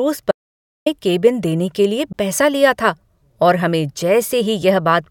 cruise पर हमें cabin देने के लिए पैसा लिया था और हमें जैसे ही यह